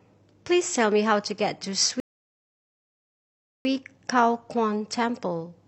please tell me how to get to Swee Kow Kuan Temple